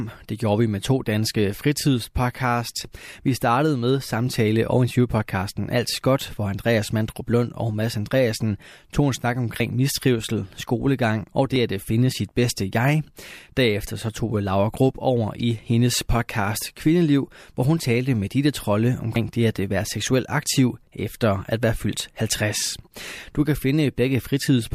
Det gjorde vi med to danske fritidspodcast. Vi startede med samtale- og interviewpodcasten Alt Godt, hvor Andreas Mandrup Lund og Mads Andreasen tog en snak omkring mistrivsel, skolegang og det at finde sit bedste jeg. Derefter så tog Laura Grupp over i hendes podcast Kvindeliv, hvor hun talte med Ditte Trolle omkring det at være seksuelt aktiv, efter at være fyldt 50. Du kan finde begge fritidspodcast